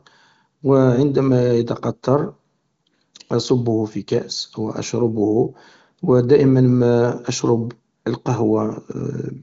و عندما يتقطر أصبه في كاس او أشربه و دائما ما أشرب القهوة